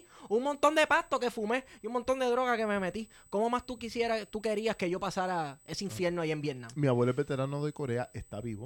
un montón de pasto que fumé y un montón de droga que me metí. ¿Cómo más tú quisieras, tú querías que yo pasara ese infierno ahí en Vietnam? Mi abuelo es veterano de Corea, está vivo,